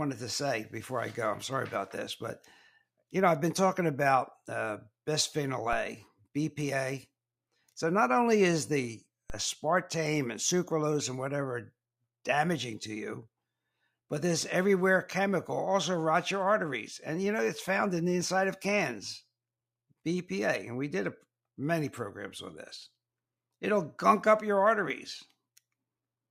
wanted to say before I go. I'm sorry about this, but you know, I've been talking about uh, bisphenol A, BPA. So not only is the aspartame and sucralose and whatever damaging to you, but this everywhere chemical also rots your arteries. And you know, it's found in the inside of cans, BPA. And we did a, many programs on this. It'll gunk up your arteries.